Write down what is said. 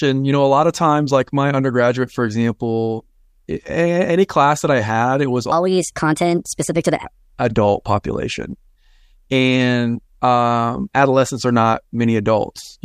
You know, a lot of times, like my undergraduate, for example, any class that I had, it was always content specific to the adult population. And um, adolescents are not many adults,